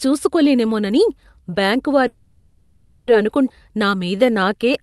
చూసుకోలేనేమోనని bank వారు అనుకుంటారంటే నా మీద నాకే